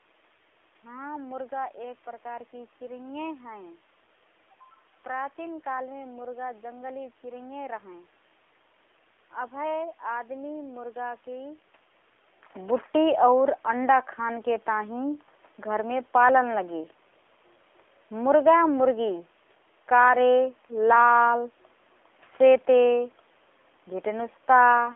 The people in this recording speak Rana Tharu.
हँ, मुर्गा एक प्रकारकी चिरैँयए हएँ । प्राचीन कालमे मुर्गा जङ्गली चिरैँयए रहएँ । अभए आदमी मुर्गाकी बुट्टी और अण्डा खानके ताहिँ घरमे पालन लगे । मुर्गा, मुर्गी कारे, लाल, सेते, घिटनुस्ता